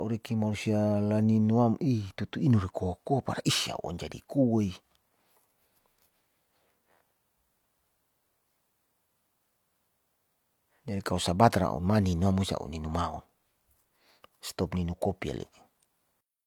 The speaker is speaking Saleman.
reki malusia laninu'am ihh tutu inirikoa koa pdah iss a'u jadi koa ee jadi maninoa musi a'u ninu maun stop ninu kopi ale'e.